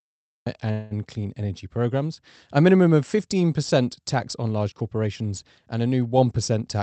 and clean energy programs, a minimum of 15% tax on large corporations, and a new 1%